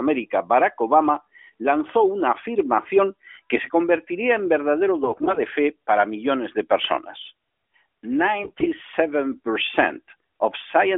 América, Barack Obama, lanzó una afirmación que se convertiría en verdadero dogma de fe para millones de personas. 97% of